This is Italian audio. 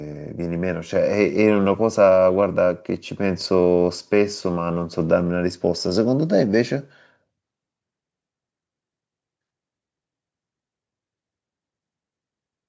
vieni meno. Cioè, è, è una cosa, guarda, che ci penso spesso, ma non so darmi una risposta. Secondo te invece?